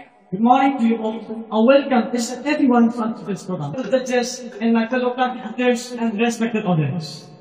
Good morning to you all and welcome each and everyone to this program. honorable judges and my fellow competitors and respected audience.